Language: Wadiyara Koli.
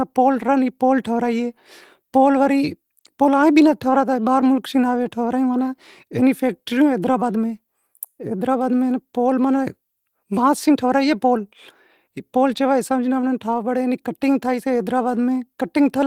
شیں پول ماناں بانس سیں ٹھرائیسیں کٹنگ تھیل